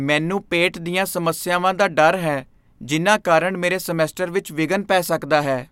ਮੈਨੂੰ ਪੇਟ ਦੀਆਂ ਸਮੱਸਿਆਵਾਂ ਦਾ ਡਰ ਹੈ ਜਿੰਨਾਂ ਕਾਰਣ ਮੇਰੇ ਸਮੈਸਟਰ ਵਿੱਚ ਵਿਘਨ ਪੈ ਸਕਦਾ ਹੈ।